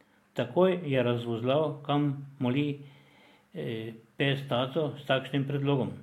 Takoj je razvozlal, kam moli pes taco s takšnim predlogom.